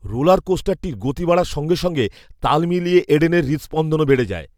Roller কোস্টারটির গতি বাড়ার সঙ্গে সঙ্গে তাল মিলিয়ে এডেনের হৃদস্পন্দনও বেড়ে যায়।